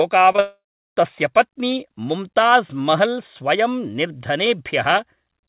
शोकावधौ तस्य पत्नी मुम्ताज़् महल् स्वयं निर्धनेभ्यः